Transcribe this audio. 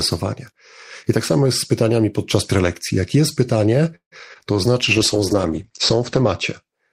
zainteresowanie. I tak samo jest z pytaniami podczas prelekcji. Jak jest pytanie, to znaczy, że są z nami, są w temacie.